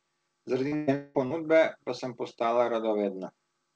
Zaradi njene ponudbe pa sem postala radovedna.